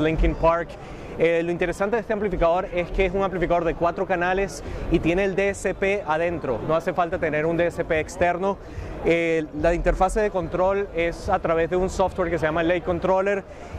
Linkin Park. Eh, lo interesante de este amplificador es que es un amplificador de cuatro canales y tiene el DSP adentro, no hace falta tener un DSP externo. Eh, la interfase de control es a través de un software que se llama Lake Controller